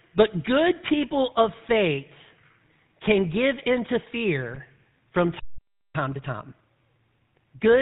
But good people of faith can give into fear from time to time. Good